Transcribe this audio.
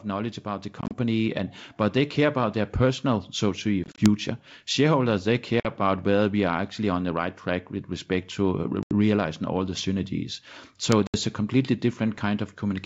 knowledge about the company and but they care about their personal social future shareholders they care about whether we are actually on the right track with respect to uh, realizing all the synergies so there's a completely different kind of